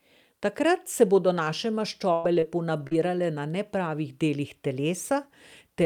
Takrat se bodo naše maščobe lepo nabirale na nepravih delih telesa,